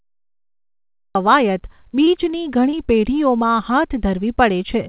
તપાસ કવાયત બીજની ઘણી પેઢીઓમાં હાથ ધરવી પડે છે